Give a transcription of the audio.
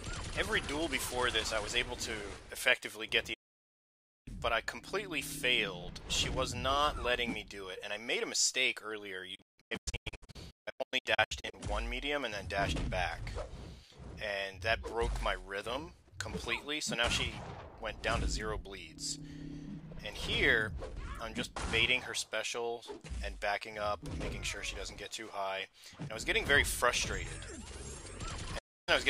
Every duel before this, I was able to effectively get the but I completely failed. She was not letting me do it, and I made a mistake earlier. You may have seen I only dashed in one medium and then dashed back, and that broke my rhythm completely, so now she went down to zero bleeds. And here, I'm just baiting her special and backing up, making sure she doesn't get too high. And I was getting very frustrated. And I was